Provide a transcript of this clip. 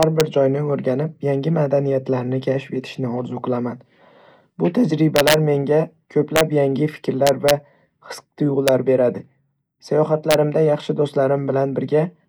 Har bir joyni o'rganib, yangi madaniyatlarni kashf etishni orzu qilaman. Bu tajribalar menga ko'plab yangi fikrlar va his-tuyg'ular beradi. Sayohatlarimda yaxshi do'stlarim bilan birga